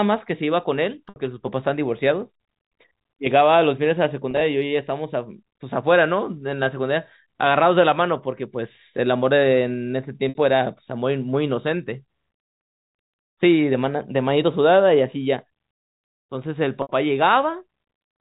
más que se iba con él, porque sus papás están divorciados. Llegaba los viernes a la secundaria y yo y ella estábamos a- pues afuera, ¿no? En la secundaria, agarrados de la mano, porque pues el amor en ese tiempo era pues, amor muy inocente. Sí, de, mana- de manito sudada y así ya. Entonces el papá llegaba